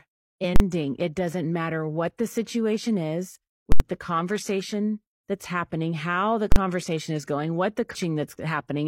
ending. It doesn't matter what the situation is with the conversation that's happening, how the conversation is going, what the coaching that's happening